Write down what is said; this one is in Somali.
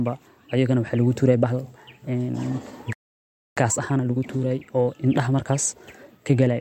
ba ayagana maxaa lagu turaye bacda ee gas ahan aya lagu turaye oo indaha markas kagalaye